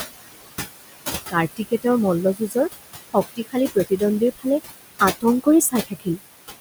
কাৰ্তিকে তেওঁৰ মল্লযুঁজৰ শক্তিশালী প্ৰতিদ্বন্দ্বীৰ ফালে আতংকৰে চাই থাকিল